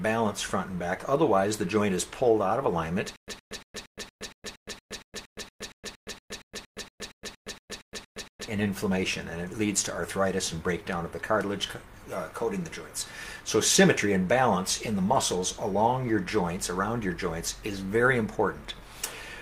balance front and back. Otherwise, the joint is pulled out of alignment and inflammation, and it leads to arthritis and breakdown of the cartilage uh, coating the joints. So symmetry and balance in the muscles along your joints, around your joints, is very important.